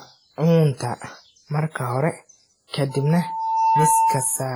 maacunta marka hore ka dibna miiska saar.